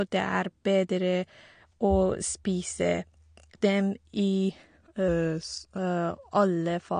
det er bedre å spise dem i s alle